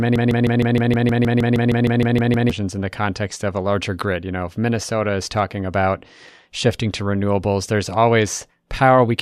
decisions in the context of a larger grid, you know, if Minnesota is talking about shifting to renewables, there's always power we can